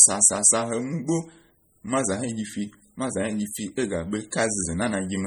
sa he mubo, ma za hni dyife, ma zla hni dyifi e ga zhi wo ḃa ka zeze nanagi mi